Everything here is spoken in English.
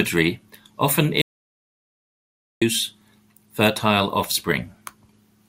dromedary often produce fertile offspring.